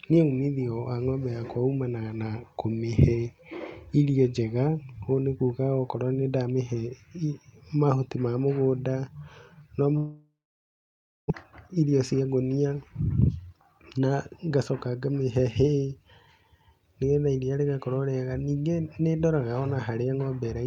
Nĩ uumithio wa ng'ombe yakwa umanaga na kũmĩhe irio njega kũu nĩ kuga okorwo nĩndamĩhe mahuti ma mũgũnda no irio cia ngũnia na ngacoka ngamĩhe hay nĩgetha iriia rĩgakorwo rĩega. Ningĩ nĩ ndoraga ona harĩa ng'ombe